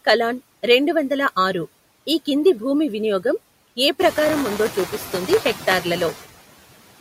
కలాన్ రెండు వందల ఆరు ఈ కింది భూమి వినియోగం ఏ ప్రకారం ఉందో చూపిస్తుంది హెక్టార్లలో.